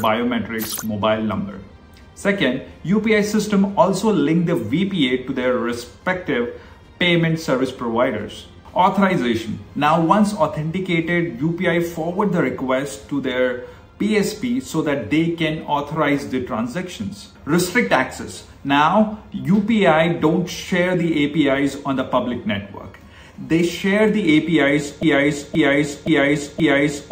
biometrics, mobile number. Second, UPI system also link the VPA to their respective payment service providers. Authorization. Now, once authenticated, UPI forward the request to their PSP so that they can authorize the transactions. Restrict access. Now, UPI don't share the APIs on the public network they share the APIs documentations.